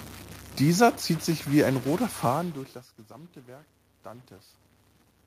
Dieses zieht sich wie ein roter Faden durch das gesamte Werk Dantes.